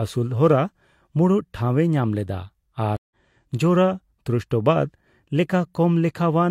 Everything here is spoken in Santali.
ᱵᱮᱼᱟᱹᱥᱩᱞᱦᱚᱨᱟ ᱢᱩᱲᱩᱫ ᱴᱷᱟᱣᱼᱮ ᱧᱟᱢ ᱞᱮᱫᱟ, ᱟᱨ ᱡᱚᱨᱟᱴᱷᱩᱥᱴᱨᱚᱵᱟᱫ ᱞᱮᱠᱟ ᱠᱚᱢ ᱞᱮᱠᱷᱟᱣᱟᱱ